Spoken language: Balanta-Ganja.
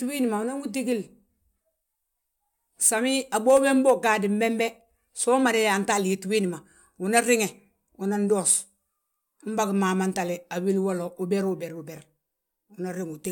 wiindi ma, unan wi tigil. Sami abów wembe ugaadi bembe so umada yaanta a liiti wiindi ma. Unan riŋe, unan doos, umbagi mamantale a wili wolo, uber, uberi, uber.